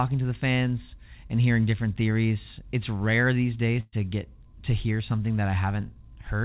talking to the fans and hearing different theories. It's rare these days to get to hear something that I haven't heard